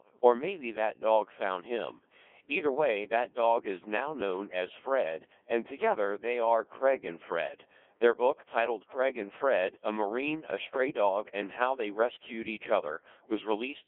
or maybe that dog found him. Either way, that dog is now known as Fred, and together they are Craig and Fred. Their book, titled Craig and Fred A Marine, a Stray Dog, and How They Rescued Each Other, was released